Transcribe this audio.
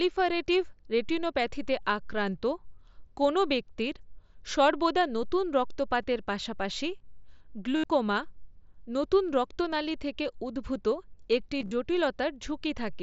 Proliferative রেটিনোপ্যাথিতে আক্রান্ত কোনও ব্যক্তির সর্বদা নতুন রক্তপাতের পাশাপাশি গ্লুকোমা, নতুন রক্তনালী থেকে উদ্ভুত একটি জটিলতার ঝুঁকি থাকে।